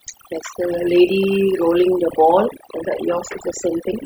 there's the lady rolling the ball is that yours is the same thing